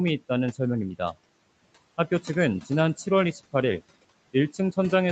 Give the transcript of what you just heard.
있다는 설명입니다. 학교 측은 지난 7월 28일 1층 천장에서